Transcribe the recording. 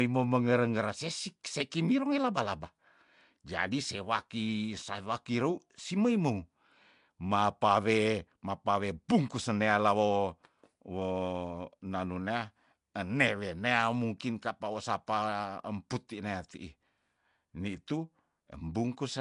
moh mengera ngera sesik sekimirong eh laba- laba jadi se waki saiwa kiro simeimou mapawe mapawe bungkusen nealawo wo nano nea enewe nea mungkin kapa osapa emputi neatiih nitu embungkus